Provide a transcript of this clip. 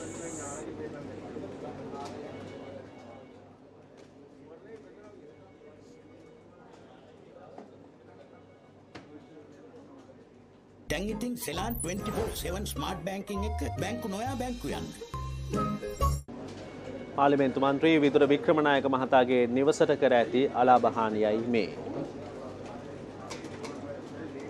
දැන් ඉතින් Seylan 24/7 smart banking එක බැංකු නොයා බැංකුවයන් පාලිමෙන්තු මන්ත්‍රී විදුර වික්‍රමණයක මහතාගේ නිවසට කර ඇති අලාභහානියයි මේ.